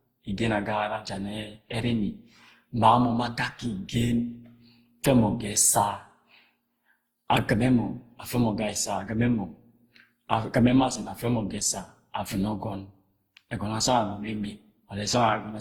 igen agagara ja ni erimi nbaga mọ ma akake Igen nfẹ mọ ga ẹsa agɨme mọ afẹ mọ ga ẹsa agɨmẹ mọ afẹ mọ ga ẹsa agɨmẹ mọ agɨmẹ azɨnẹ afẹ mọ ga ẹsa avɨno ọgọn ẹgọnọ asang agọmọ imit or asang